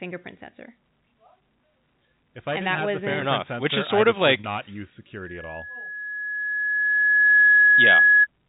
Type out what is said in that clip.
fingerprint sensor. If I and didn't that have was the fair enough, sensor, which is sort I of like- not use security at all. Yeah.